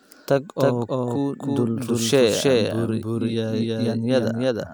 Tag oo ku dul rusheeyaa bur yaanyada.